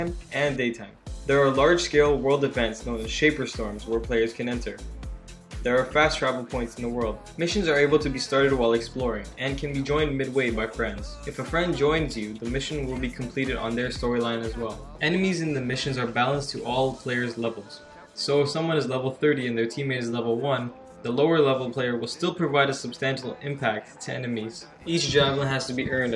and daytime. There are large-scale world events known as Shaper Storms where players can enter. There are fast travel points in the world. Missions are able to be started while exploring, and can be joined midway by friends. If a friend joins you, the mission will be completed on their storyline as well. Enemies in the missions are balanced to all players' levels. So if someone is level 30 and their teammate is level 1, the lower level player will still provide a substantial impact to enemies. Each javelin has to be earned